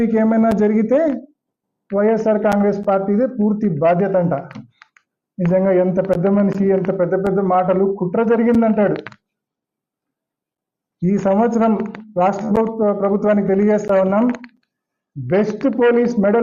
రవికి ఏమైనా జరిగితే వైఎస్ఆర్ కాంగ్రెస్ పార్టీదే పూర్తి బాధ్యత అంట నిజంగా ఎంత పెద్ద మనిషి ఎంత పెద్ద పెద్ద మాటలు కుట్ర జరిగిందంటాడు ఈ సంవత్సరం రాష్ట్ర ప్రభుత్వ ప్రభుత్వానికి తెలియజేస్తా ఉన్నాం బెస్ట్ పోలీస్ మెడల్